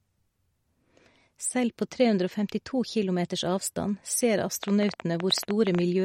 Selv på trehundreogfemtito kilometers avstand ser astronautene hvor store